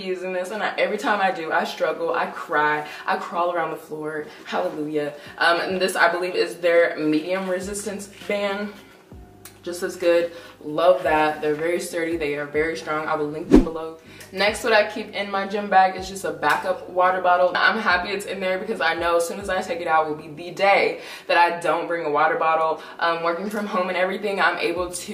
using this and I, every time I do I struggle I cry I crawl around the floor hallelujah um, and this I believe is their medium resistance band just as good love that they're very sturdy they are very strong i will link them below next what i keep in my gym bag is just a backup water bottle i'm happy it's in there because i know as soon as i take it out will be the day that i don't bring a water bottle um, working from home and everything i'm able